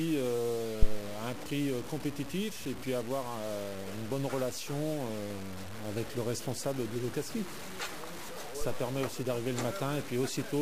euh, à un prix euh, compétitif et puis avoir euh, une bonne relation avec le responsable de ski. Ça permet aussi d'arriver le matin et puis aussitôt,